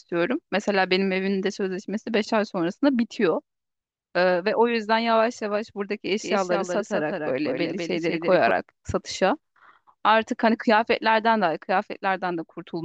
istiyorum. Mesela benim evin de sözleşmesi 5 ay sonrasında bitiyor. Ee, ve o yüzden yavaş yavaş buradaki eşyaları satarak böyle belli şeyleri koyarak satışa artık hani kıyafetlerden de kıyafetlerden de kurtulmak